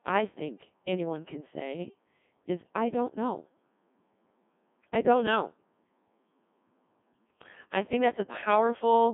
I think anyone can say is I don't know. I don't know. I think that's a powerful